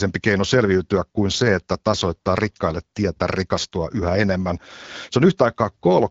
keino selviytyä kuin se, että tasoittaa rikkaille tietä rikastua yhä enemmän. Se on yhtä aikaa kolkko